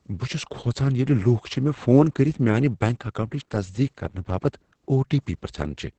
بہٕ چھس کھوژان ییٚلہ لوٗکھ چھ مےٚ فون کٔرتھ میٛانہ بنٛک اکاونٛٹٕچ تصدیٖق کرنہٕ باپتھ او ٹی پی پرٛژھان چھِ ۔